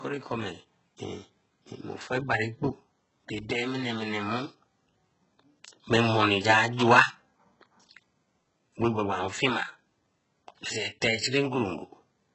mekorikome beh ofe barekpo bae den emenemene nmu mai moni ja juah wey gwagwanru fiema seete ngunrungunru.